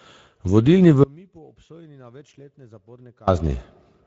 Vodilni v kazni.